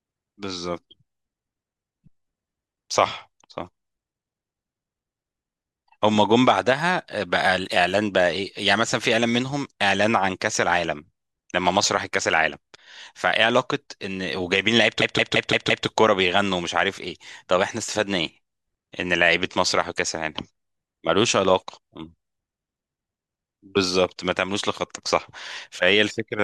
بالظبط صح صح هما جم بعدها آه، بقى الاعلان بقى ايه يعني مثلا في اعلان منهم اعلان عن كاس العالم لما مصر راحت كاس العالم فايه علاقه ان وجايبين لعيبه الكوره بيغنوا ومش عارف ايه طب احنا استفدنا ايه ان لعيبه مصر راحوا كاس العالم ملوش علاقه مم. بالظبط ما تعملوش لخطك صح فهي الفكره